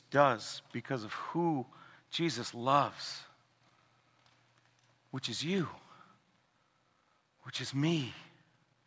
does because of who Jesus loves, which is you, which is me.